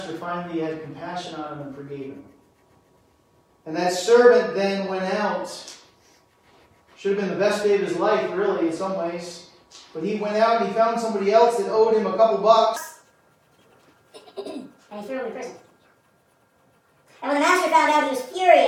finally had compassion on him and forgave him. And that servant then went out. Should have been the best day of his life, really, in some ways. But he went out and he found somebody else that owed him a couple bucks. and he threw him in prison. And when the master found out, he was furious.